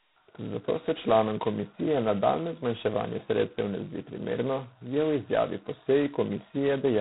Zato se članom komisije nadaljnje zmanjševanje sredstev ne zdi primerno, je v izjavi po seji komisije dejal